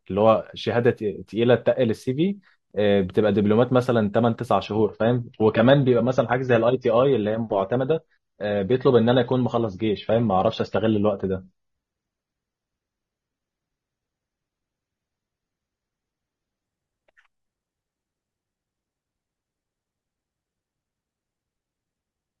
اللي هو شهاده ت- تقيله تقل السي في آه، بتبقى دبلومات مثلا 8 9 شهور فاهم وكمان بيبقى مثلا حاجه زي الاي تي اي اللي هي معتمده آه، بيطلب ان انا اكون مخلص جيش فاهم ما اعرفش استغل الوقت ده